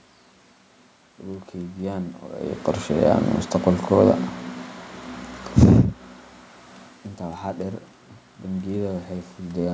ugu kaydiyaan oo ay qorsheeyaan mustaqbalkooda. Intaa waxaa dheer, bangiyada waxay fududeeyaan